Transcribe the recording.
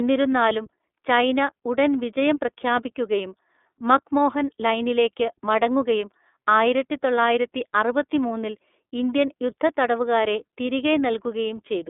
എന്നിരുന്നാലും, ചൈന ഉടൻ വിജയം പ്രഖ്യാപിക്കുകയും മക്‌മോഹൻ ലൈനിലേക്ക് മടങ്ങുകയും ആയിരത്തിതൊള്ളായിരത്തിഅറുപത്തിമൂന്നില്‍ ഇന്ത്യൻ യുദ്ധത്തടവുകാരെ തിരികെ നൽകുകയും ചെയ്തു.